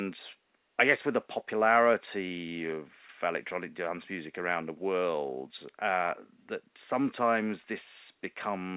I guess with the popularity of electronic dance music around the world, uh, that sometimes this becomes